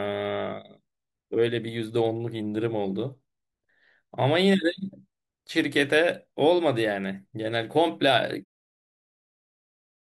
öyle bir yüzde onluk indirim oldu. Ama yine de şirkete olmadı yani. Genel komple catering'i de iptal etmişler.